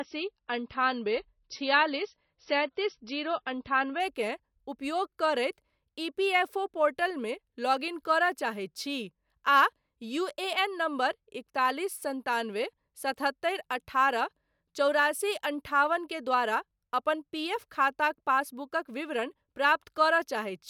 अन्ठान्बे छियालिस सैंतीस जीरो अन्ठान्बे के उपयोग करैत ईपीएफओ पोर्टलमे लॉग इन करय चाहैत छी आ यूएएन नम्बर इकतालिस सन्तानबे सतहत्तरी अठारह चौरासी अंठावन के द्वारा अपन पीएफ खाताक पासबुकक विवरण प्राप्त करय चाहैत